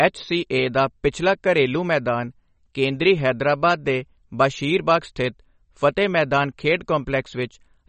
HCA. ਦਾ ਪਿਛਲਾ ਘਰੇਲੂ ਮੈਦਾਨ ਕੇਂਦਰੀ ਹੈਦਰਾਬਾਦ ਦੇ ਬਸ਼ੀਰਬਾਗ ਸਥਿਤ ਫਤਿਹ ਮੈਦਾਨ ਖੇਡ ਕੰਪਲੈਕਸ ਵਿੱਚ